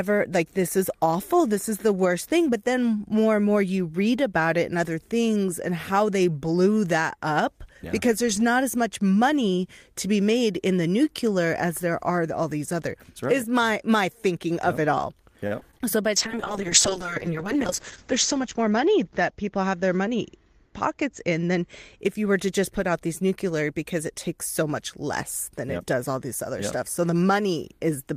never like this is awful. This is the worst thing. But then more and more you read about it and other things and how they blew that up yeah. because there's not as much money to be made in the nuclear as there are all these other. That's right. Is my my thinking yep. of it all. Yep. So by the time all your solar and your windmills, there's so much more money that people have their money pockets in than if you were to just put out these nuclear because it takes so much less than yep. it does all this other yep. stuff. So the money is the